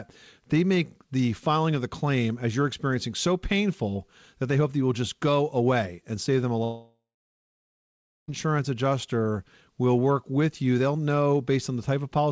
they make the filing of the claim as you're experiencing so painful that they hope that you will just go away and save them a lot insurance adjuster will work with you. They'll know based on the type of policy